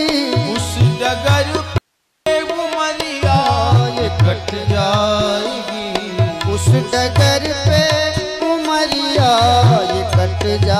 उस डगर उमरिया ये कट जाएगी उस डगर पे उमरिया ये कट